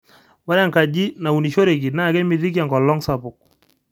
ore enkaji naunishoreki naa kemitiki enkolong sapuk